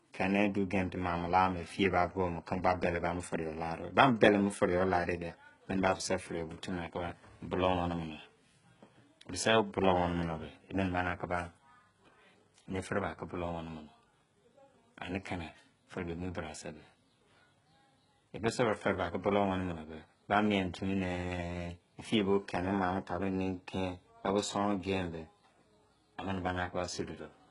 Kene ken timi maina ta de tceme tce fiye ba la-de ma dene teh yoi la de beh bulon wane mene, keme sai bulon wene mune eni fare ke ba bulo wane mue eni keme fere ra fere sa fere wane bi ke bulu wane mi fimi ne efiye bo kenei mama tare nole, eba bo sunoro gei de